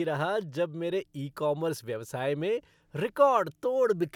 रहा जब मेरे ई कॉमर्स व्यवसाय में रिकॉर्ड तोड़ बिक्री